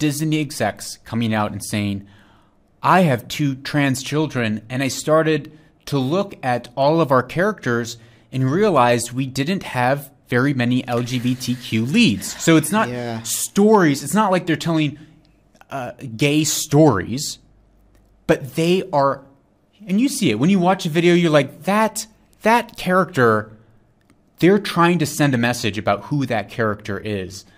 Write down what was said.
Disney execs coming out and saying, I have two trans children, and I started to look at all of our characters and realized we didn't have very many LGBTQ leads. So it's not yeah. stories, it's not like they're telling uh, gay stories, but they are and you see it when you watch a video, you're like, that that character, they're trying to send a message about who that character is.